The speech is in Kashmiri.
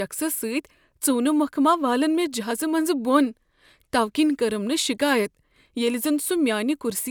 شخصس سۭتۍ ژُونہ مۄکھ ما والن مےٚ جہازٕ منزٕ بۄن توٕ کِنی کٔرٕم نہ شکایت ییٚلہ زن سُہ میانہ کُرسیہ